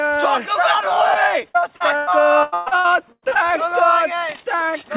Taco got away! taco! Taco! No, taco!